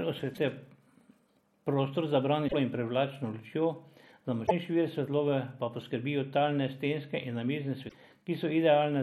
osvetlite prostor za branje in privlačno lučjo, za močnejši vir svetlobe pa poskrbijo talne, stenske in namizne ki so idealne